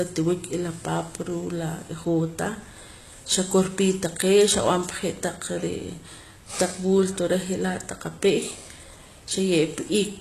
la tiwik y la paapa y la ejoota xakorpii taqee' xab'an pa je' taq re' taq vulto reh je'laa' taq api'y xaye'pa iik